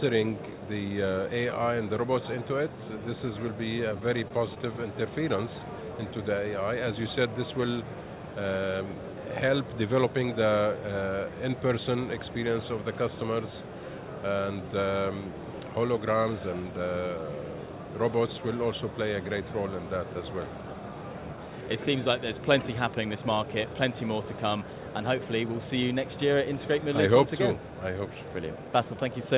entering the uh, AI and the robots into it, this is, will be a very positive interference into the AI. As you said, this will um, help developing the uh, in-person experience of the customers and um, holograms and uh, robots will also play a great role in that as well it seems like there's plenty happening in this market, plenty more to come, and hopefully we'll see you next year at Integrate Middle East I hope once again. So. I hope so. Brilliant. Basel, thank you so